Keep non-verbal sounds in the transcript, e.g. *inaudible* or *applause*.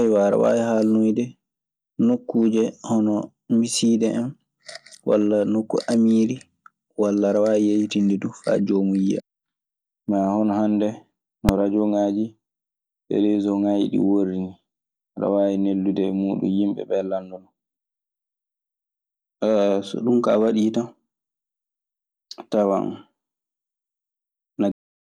Aɗe waawi haalnoyde nokkuuje hono misiide en walla nokku amiiri walla aɗe waawi yeeytinde duu faa joomun yiya. Mee, hono hannde no rajooŋaaji e reesooŋaaji ɗii worri nii, aɗe waawi neldude e muuɗun yimɓe ɓee lanndoɗaa. *hesitation* So ɗun kaa waɗii tan, a tawan na